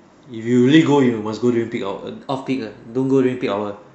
if you really go you must go during peak hour off peak uh don't go to peak hour